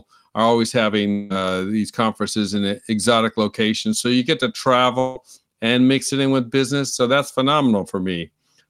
are always having uh, these conferences in exotic locations. So you get to travel and mix it in with business. So that's phenomenal for me.